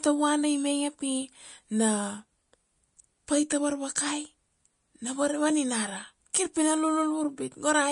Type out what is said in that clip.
ta vuana i mainge pi, na pait ta varvakai, na varvaninara. Kir pina nununur pi, go ra